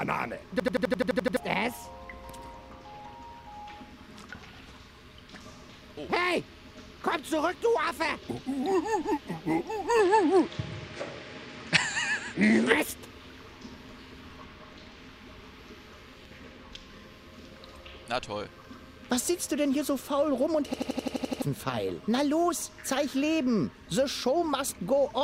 Banane. es? Oh. Hey, Komm zurück, du Affe! Mist! Na toll. Was sitzt du denn hier so faul rum und feil? Na los, zeig Leben. The show must go